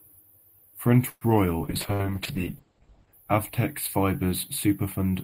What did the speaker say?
Front Royal is home to the Avtex Fibers Superfund